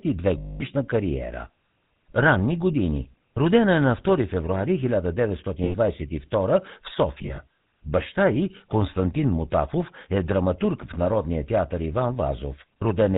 годишна кариера. Ранни години. Родена е на 2 февруари 1922 в София – Баща й, Константин Мутафов, е драматург в Народния театър Иван Вазов. Роден е